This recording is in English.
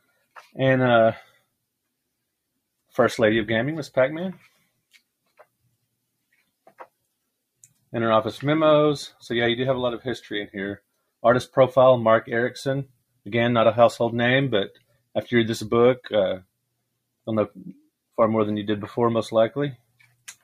and uh, first lady of gaming was Pac-Man. Inner office memos. So yeah, you do have a lot of history in here. Artist profile, Marc Ericksen. Again, not a household name, but after you read this book, uh, you'll know far more than you did before, most likely.